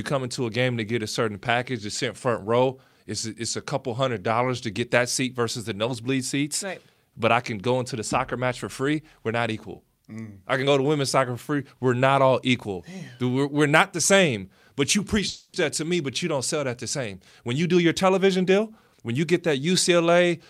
come into a game to get a certain package to sit front row. It's, it's a couple hundred dollars to get that seat versus the nosebleed seats. Right. But I can go into the soccer match for free. We're not equal. Mm. I can go to women's soccer for free. We're not all equal. We're, we're not the same. But you preach that to me, but you don't sell that the same. When you do your television deal, when you get that UCLA